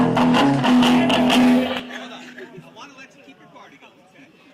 I want to let you keep your party going, okay?